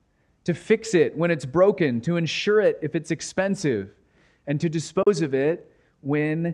to fix it when it's broken, to insure it if it's expensive, and to dispose of it when